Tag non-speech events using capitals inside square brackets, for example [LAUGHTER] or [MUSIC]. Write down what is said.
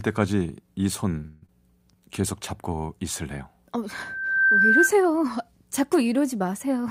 때까지 이손 계속 잡고 있을래요? 어, [LAUGHS] 왜 이러세요? 자꾸 이러지 마세요.